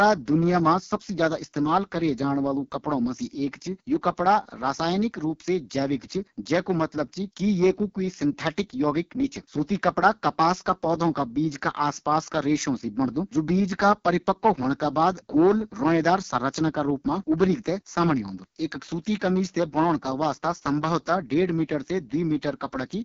दुनिया मा सबसी ज्यादा इस्तेमाल करए जाण वालू कपड़ा च यु कपास का रेशो सी तैयार होन्दु और एक सूती कमीज बणोंण का वास्ता करीब एक दशमलव पांच मीटर से दो मीटर तक सूती कपड़ा कु